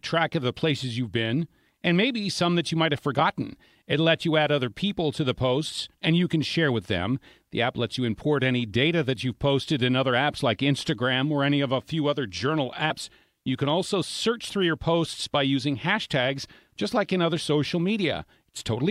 track of the places you've been and maybe some that you might have forgotten. It lets you add other people to the posts and you can share with them. The app lets you import any data that you've posted in other apps like Instagram or any of a few other journal apps. You can also search through your posts by using hashtags, just like in other social media. It's totally